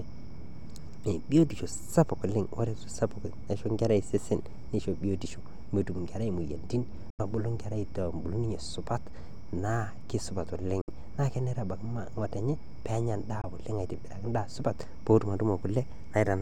biotisho sapuk oleng' , neisho enkerai sesen sapuk oleng' neisho enkerrai biotisho, nemetum enkerai imoyiaritin, nebulu enkerai te embulunye supat, naa keisupat oleng', naa kenare neramat ng'otonye pee enya endaa oleng' aitobiraki endaa supat, peetum atutumo kule naatum aitanak